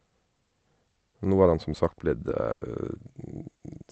Nå har han som sagt blitt